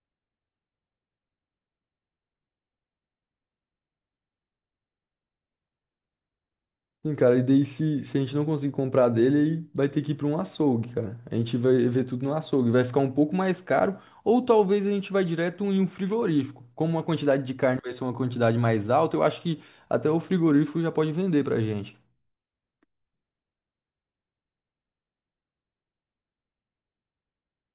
Sim, cara, e daí se, se a gente não conseguir comprar dele, aí vai ter que ir para um açougue, cara. A gente vai ver tudo no açougue, vai ficar um pouco mais caro, ou talvez a gente vai direto em um frigorífico. Como a quantidade de carne vai ser uma quantidade mais alta, eu acho que até o frigorífico já pode vender pra gente.